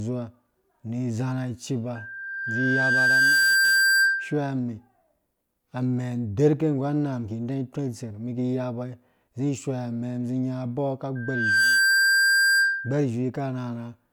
azowa nĩ zɛrhã iciba zĩ yaba ra anang ako mɔ shoi amɛɛ amɛɛ aderke nggu anangũ mĩ ki dɛ itɔi itserh miki yaba miki yaba mĩ zĩ nyã abɔ ka gbɛrh izhui gbɛrh izhui akarhãrhã